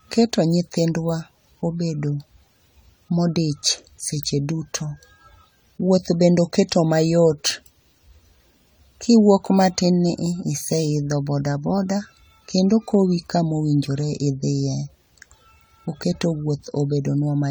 oketo nyithindwa obedo modich seche duto. Wuoth bendoketo mayot, kiwuok matin ni i, iseidho bodaboda kendo kowi kamowinjore idhiye. Oketo wuoth obedonwa